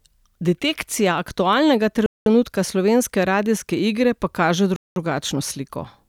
Detekcija aktualnega trenutka slovenske radijske igre pa kaže drugačno sliko.